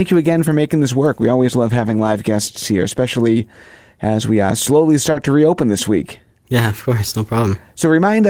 you again for making this work. We always love having live guests here, especially as we uh, slowly start to reopen this week. Yeah, of course, no problem. So remind